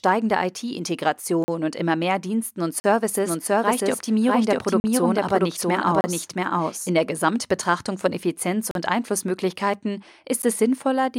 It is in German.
steigender IT-Integration und immer mehr Diensten und Services reicht die Optimierung der Produktion aber nicht mehr aus. In der Gesamtbetrachtung von Effizienz und Einflussmöglichkeiten ist es sinnvoller, die